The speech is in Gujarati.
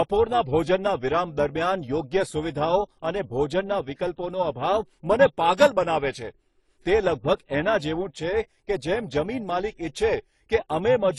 બપોરના ભોજનના વિરામ દરમિયાન યોગ્ય સુવિધાઓ અને ભોજનના વિકલ્પોનો અભાવ મને પાગલ બનાવે છે. તે લગભગ એના જેવું જ છે કે જેમ જમીન માલિક ઇચ્છે કે અમે